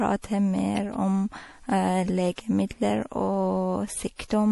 prate mer om legemidler og sykdommer.